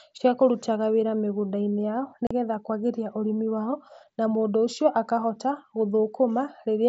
ciakũrutaga wĩra mĩgũnda-inĩ yao nĩ getha kwagĩria ũrĩmi wao. Na mũndũ ũcio akahota gũthũkũma